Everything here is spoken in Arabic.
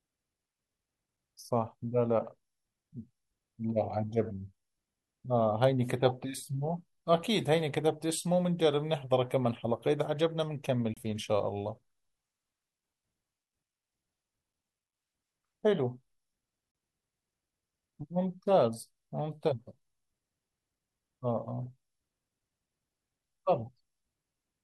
صح لا لا لا عجبني اه هيني كتبت اسمه اكيد هيني كتبت اسمه بنجرب نحضره كم من حلقة اذا عجبنا بنكمل فيه ان شاء الله حلو ممتاز ممتاز اه اه طبعا